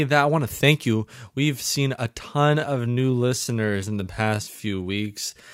of that, I want to thank you. We've seen a ton of new listeners in the past few weeks,